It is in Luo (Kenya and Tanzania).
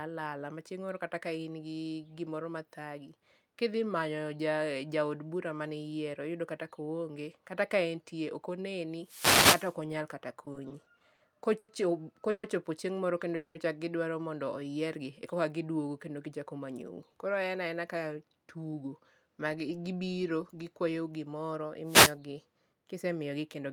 alala. Ma chieng' moro kata ka in gi gimoro madhagi, kidhi manyo jaod bura maniyiero, iyudo kata koonge kata ka entie okoneni kata okonyal kata konyi. Kochopo chieng' moro kendo ichak giduaro mondo oyiergi, ekoka giduogo kendo kichako manyou. Koro en aena ka tugo magibiro gikwayou gimoro imiyogi, kisemiyogi kendo